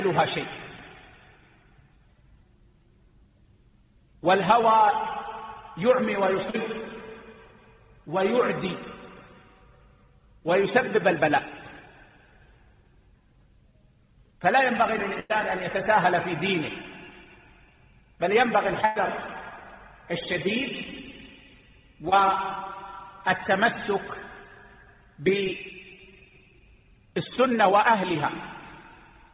شيء والهوى يعمي ويصب ويعدي ويسبب البلاء فلا ينبغي للإنسان أن يتساهل في دينه بل ينبغي الحذر الشديد والتمسك بالسنة وأهلها